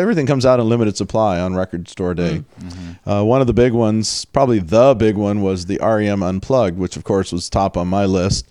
everything comes out in limited supply on record store day mm-hmm. uh, one of the big ones probably the big one was the rem unplugged which of course was top on my list